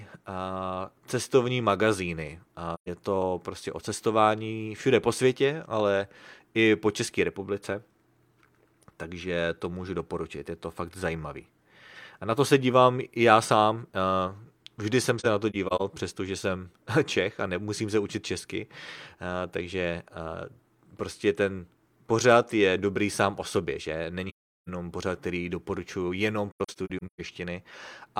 a, eh, cestovní magazíny. A je to prostě o cestování všude po světě, ale i po České republice. Takže to můžu doporučit, je to fakt zajímavý. A na to se dívám i já sám. A, eh, vždy jsem se na to díval, přestože jsem Čech a nemusím se učit česky. A, takže a, prostě ten pořád je dobrý sám o sobě, že není jenom pořád, který doporučuji jenom pro studium češtiny,